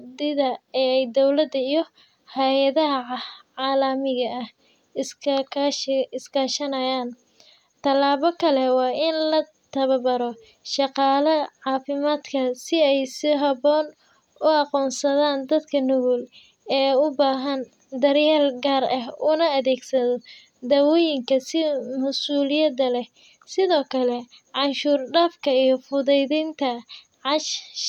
oo ay dawladda iyo hay’adaha caalamiga ah iska kaashanayaan. Tallaabo kale waa in la tababaro shaqaalaha caafimaadka si ay si habboon u aqoonsadaan dadka nugul ee u baahan daryeel gaar ah una adeegsadaan daawooyinka si masuuliyad leh. Sidoo kale, canshuur dhaafka iyo fududeynta